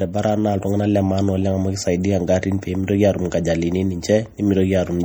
lorbaribara naa iltung'anak le maana oleng amu kisaidiyia ingarrin peemitoki atum inkajalini ninche nemitoki atum